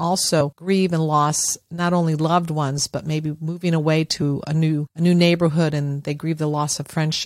also grieve and loss not only loved ones but maybe moving away to a new a new neighborhood and they grieve the loss of friendships